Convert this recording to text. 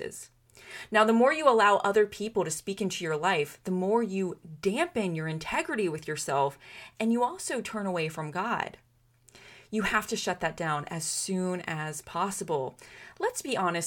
Now, the more you allow other people to speak into your life, the more you dampen your integrity with yourself and you also turn away from God. You have to shut that down as soon as possible. Let's be honest